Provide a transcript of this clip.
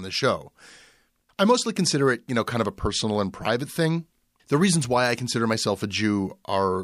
the show. I mostly consider it, you know, kind of a personal and private thing. The reasons why I consider myself a Jew are